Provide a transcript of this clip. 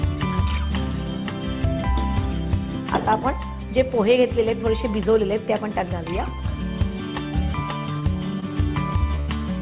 आता आपण जे पोहे घेतलेले आहेत थोडेसे भिजवलेले आहेत ते आपण त्यात घालूया